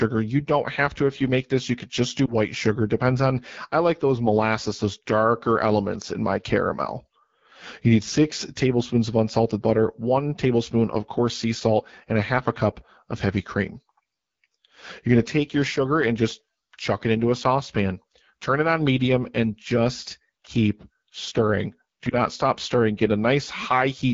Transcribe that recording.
sugar. You don't have to if you make this, you could just do white sugar. Depends on, I like those molasses, those darker elements in my caramel. You need six tablespoons of unsalted butter, one tablespoon of coarse sea salt, and a half a cup of heavy cream. You're going to take your sugar and just chuck it into a saucepan, turn it on medium, and just keep stirring. Do not stop stirring. Get a nice high heat